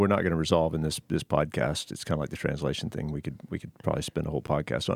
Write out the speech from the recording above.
we're not going to resolve in this this podcast. It's kind of like the translation thing. We could we could probably spend a whole podcast on